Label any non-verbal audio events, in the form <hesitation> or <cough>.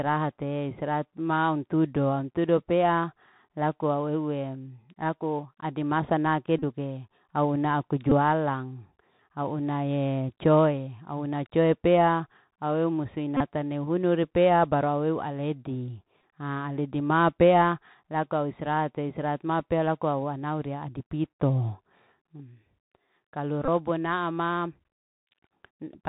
istirahat te istirahat manguntudo ntudo pea laku au eue laku ade masana keduke au naku jualang au unae coe au una coe pea au weu musui nata ne hunuru pea baru au weu aledi <hesitation> aledi ma pea laku au istirahat te au istirahat ma pea laku au anau ria adipito. <hesitation> kalu robo naa ma <noise>